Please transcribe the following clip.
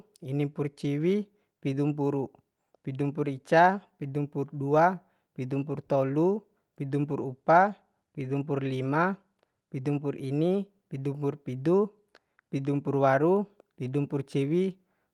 ini mpur ciwi pidu mpuru pidu mpur ica pidu mpur dua pidu mpur tolu pidu mpur upa pidu mpur lima pidu mpur ini pidu mpur pidu pidu mpur waru pidu mpur ciwi